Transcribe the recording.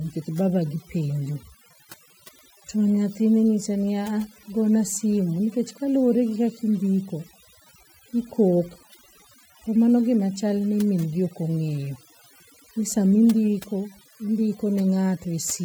nikech babagi penjo. To nyathine nyise ni a ah, gona simu nikech kaluwore gi kakindiko, ikok to mano gima chal ni min gi ok ong'eyo ni samindiko, indiko ne ng'ato e